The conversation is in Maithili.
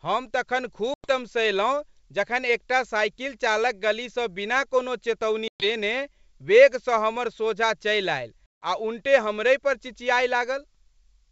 हम तखन खूब तमसयलहुँ जखन एकटा साइकिल चालक गलीसँ बिना कोनो चेतौनी देने वेगसँ हमर सोझाँ चलि आयल आ उनटे हमरहिपर चिचिआय लागल।